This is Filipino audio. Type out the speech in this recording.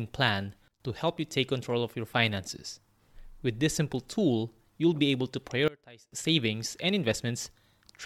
plan to help you take control of your finances. With this simple tool, you'll be able to prioritize savings and investments,